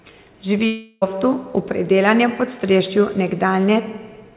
Živim loftu, v predelanem podstrešju nekdanje